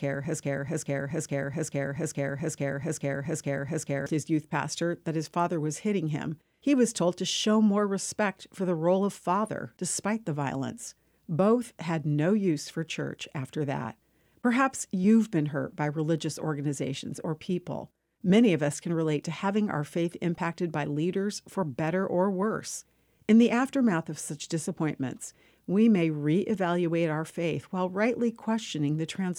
care his youth pastor that his father was hitting him, he was told to show more respect for the role of father despite the violence. Both had no use for church after that. Perhaps you've been hurt by religious organizations or people. Many of us can relate to having our faith impacted by leaders for better or worse. In the aftermath of such disappointments, we may reevaluate our faith while rightly questioning the